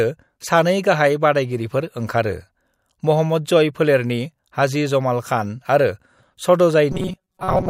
सानै गाहाय बादायगिरिफोर ओंखारो: महम्मदजई फोलेरनि हाजी जमाल खान आरो सद'जाईनि अहमद